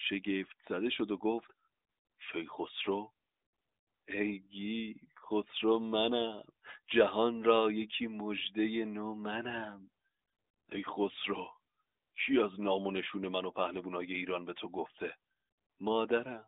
شگفت زده شد و گفت شی خسرو ای گیب خسرو منم جهان را یکی مجده نو منم ای خسرو کی از نام و نشون من و پهلوانای ایران به تو گفته مادرم